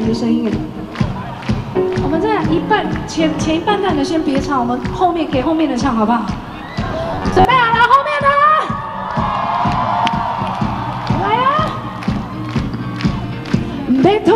的声音我们样一半前前一半的先别唱，我们后面给后面的唱好不好？准备好了，后面的来呀！别拖